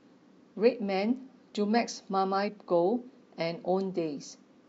Red Man Dumex Mamil Gold and Owndays